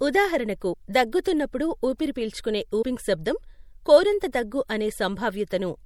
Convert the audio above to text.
ఉదాహరణకు, దగ్గుతున్నప్పుడు ఊపిరి పీల్చుకునే వూపింగ్ శబ్దం, కోరింత దగ్గు అనే సంభావ్యతను